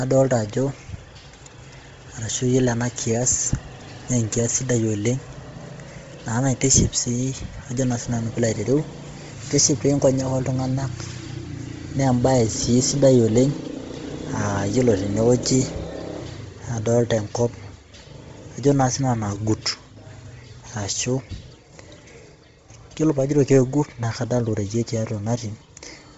nadolta ajo arashu iyolo enakias na enkias sidai oleng na naitiship na pilo ayiolou kitiship nkonyek oltunganak na embae sidai oleng na yiolo tenewueji nadolta enkop ajobna sinanu naagut ashu yiolo paajito keagut na kadolta ireyiet tiatua enatim